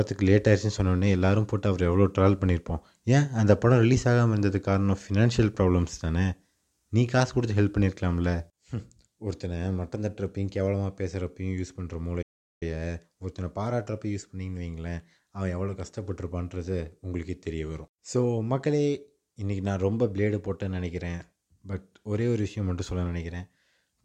வரத்துக்கு லேட் ஆயிடுச்சுன்னு சொன்னோடனே எல்லாரும் போட்டு அவர் எவ்வளோ ட்ராவல் பண்ணியிருப்போம் ஏன் அந்த படம் ரிலீஸ் ஆகாமல் இருந்தது காரணம் ஃபினான்ஷியல் ப்ராப்ளம்ஸ் தானே நீ காசு கொடுத்து ஹெல்ப் பண்ணியிருக்கலாம்ல ஒருத்தனை மட்டம் தட்டுறப்பையும் கேவலமாக பேசுகிறப்பையும் யூஸ் பண்ணுற மூளையை ஒருத்தனை பாராட்டுறப்ப யூஸ் பண்ணிங்கன்னு வைங்களேன் அவன் எவ்வளோ கஷ்டப்பட்டுருப்பான்றது உங்களுக்கே தெரிய வரும் ஸோ மக்களே இன்றைக்கி நான் ரொம்ப பிளேடு போட்டேன்னு நினைக்கிறேன் பட் ஒரே ஒரு விஷயம் மட்டும் சொல்ல நினைக்கிறேன்